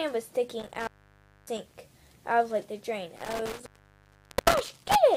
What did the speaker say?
hand was sticking out of like the drain. get